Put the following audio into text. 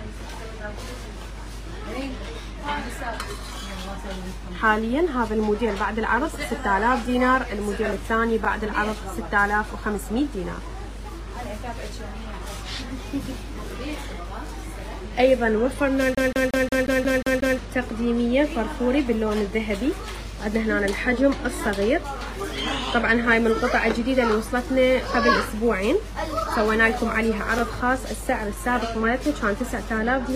حاليا هذا الموديل بعد العرض 6000 دينار الموديل الثاني بعد العرض 6500 دينار ايضا وفرنا لكم تقديميه فرفوري باللون الذهبي عندنا هنا الحجم الصغير طبعا هاي من القطع الجديدة اللي وصلتنا قبل اسبوعين سوينا لكم عليها عرض خاص السعر السابق مالتنا كان 9000